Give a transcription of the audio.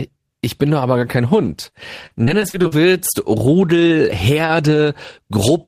ich bin doch aber gar kein Hund. Nenne es wie du willst, Rudel, Herde,